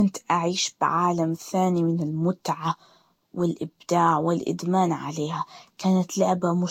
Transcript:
كنت أعيش بعالم ثاني من المتعة والإبداع والإدمان عليها, كانت لعبة